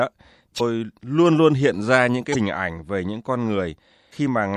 đó, tôi luôn luôn hiện ra những cái hình ảnh về những con người khi mà